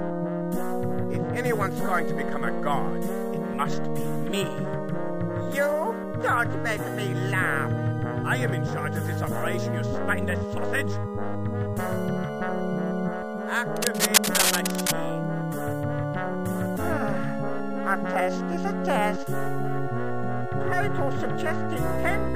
What? If anyone's going to become a god, it must be me. You don't make me laugh. I am in charge of this operation, you spineless sausage activate the machine. Ah, a test is a test. Marital suggesting can